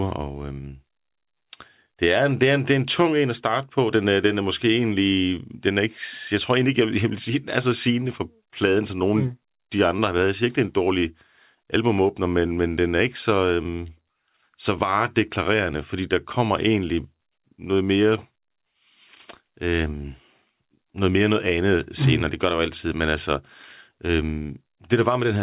og... Øh, det er, en, det, er en, det er en tung en at starte på. Den er, den er måske egentlig... Den er ikke, jeg tror egentlig ikke, jeg vil, jeg vil sige, den er så sigende for pladen, som nogle mm. de andre har været. Jeg siger ikke, det er en dårlig albumåbner, men, men den er ikke så, øh, så varedeklarerende, fordi der kommer egentlig noget mere... Øh, noget mere noget andet mhm. senere, mm. det gør der jo altid, men altså, øhm, det der var med den her